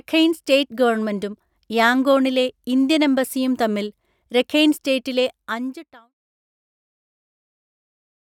Rakhine State ഗവണ്മെന്റും യാംഗോണിലെ Indian‍ എംബസിയും തമ്മില്‍ രഖൈന്സ്റ്റേറ്റിലെ അഞ്ചു ടൗൺഷിപ്പുകള്‍ക്ക് Rakhine State വികസന